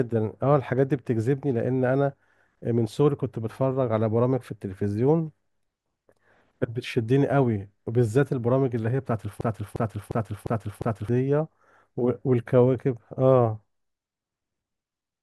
جدا اه الحاجات دي بتجذبني لان انا من صغري كنت بتفرج على برامج في التلفزيون كانت بتشدني قوي وبالذات البرامج اللي هي بتاعت الفضاء الأرضية و- والكواكب اه